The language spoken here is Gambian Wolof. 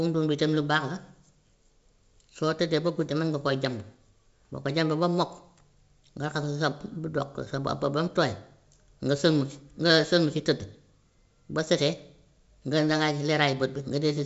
mbuum bi tam lu baax la, soo tëddee ba guddi mën nga koo jamb, boo ko jambee ba mu mokk nga raxas si sa doq sa bopp ba mu tooy nga sëlmu ci, nga sëlmu ci tëdd, bët setee nga na ngay gis leeraayu bët bi nga di ci